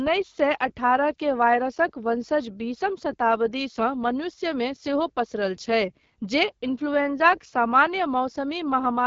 उन्नैस सए अठारह के वायरसक वंशज बीसम शताब्दीसँ मनुष्यमे सेहो पसरल छै, जे इन्फ्लूएन्जाक सामान्य मौसमी